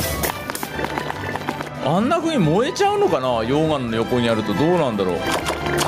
あんな風に燃えちゃうのかな溶岩の横にあるとどうなんだろう